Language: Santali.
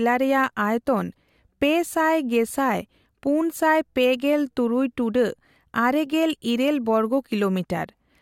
ᱡᱤᱞᱟᱹ ᱨᱮᱭᱟᱜ ᱟᱭᱚᱛᱚᱱ ᱯᱮ ᱥᱟᱭ ᱜᱮᱥᱟᱭ ᱯᱩᱱ ᱥᱟᱭ ᱯᱮᱜᱮᱞ ᱛᱩᱨᱩᱭ ᱴᱩᱰᱟᱹᱜ ᱟᱨᱮ ᱜᱮᱞ ᱤᱨᱟᱹᱞ ᱵᱚᱨᱜᱚ ᱠᱤᱞᱚᱢᱤᱴᱟᱹᱨ᱾